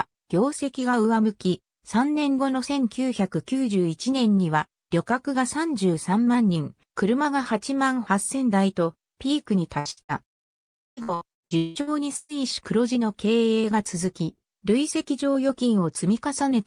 業績が上向き、3年後の1991年には旅客が33万人、車が8万8000台とピークに達した。以後、順調に推移し黒字の経営が続き、累積上預金を積み重ね